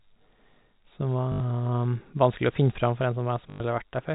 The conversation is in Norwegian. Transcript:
Som var vanskelig å finne fram for en som meg som aldri har vært der